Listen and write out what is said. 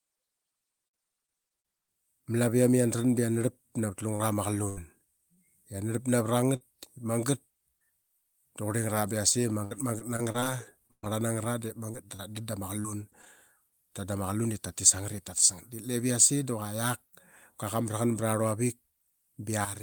ma laviam yan dran ba yanarlap navat lungra ma qalun. Yan arlap navragat. Magat da qurlingra ba yase magat. Magat nangat ra maqarlan. Dep magat da ratdan da ma qalun. Ta da dan ma qalun i. Dep magat da ratdan dama qalun. Ta dan da ma qalun i. Tatit snagat ip tatas ngat lep yase da qua yak kua qamraqan prarluavile ba yari